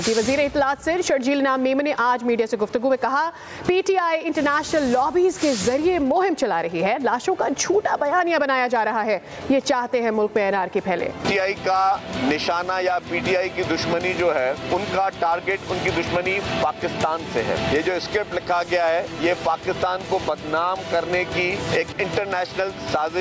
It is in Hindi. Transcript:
होगी वजीर इतलात सिर शर्जील इनाम मेमन ने आज मीडिया से गुफ्तु में कहा पीटीआई इंटरनेशनल लॉबीज के जरिए मुहिम चला रही है लाशों का झूठा बयानिया बनाया जा रहा है ये चाहते हैं मुल्क में एनआर की फैले पी का निशाना या पीटीआई की दुश्मनी जो है उनका टारगेट उनकी दुश्मनी पाकिस्तान से है ये जो स्क्रिप्ट लिखा गया है ये पाकिस्तान को बदनाम करने की एक इंटरनेशनल साजिश